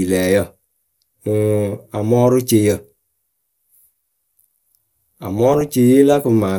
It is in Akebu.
esilɛɛyǝ., amɔɔrʊceyǝ amɔɔrʊceye la kɨmaakǝ